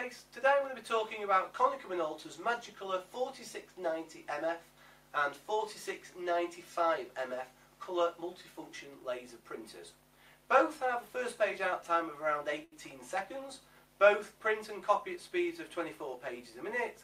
Today I'm going to be talking about Konica Minolta's Magicolor 4690MF and 4695MF colour multifunction laser printers. Both have a first page out time of around 18 seconds, both print and copy at speeds of 24 pages a minute,